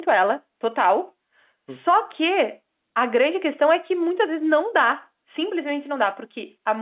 ela, total. Hum. Só que a grande questão é que muitas vezes não dá. Simplesmente não dá, porque a